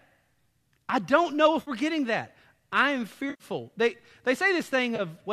I don't know if we're getting that. I am fearful. They, they say this thing of,